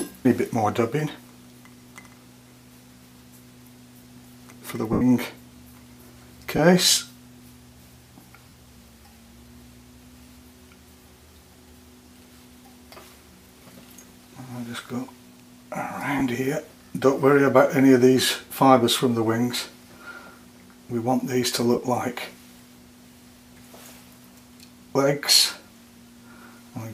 a bit more dubbing for the wing case I'll just go around here don't worry about any of these fibres from the wings we want these to look like legs and we